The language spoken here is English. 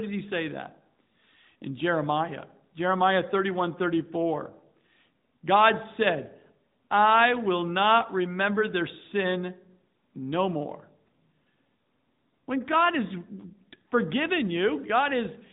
did he say that? In Jeremiah, Jeremiah 31 34. God said, I will not remember their sin no more. When God has forgiven you, God has,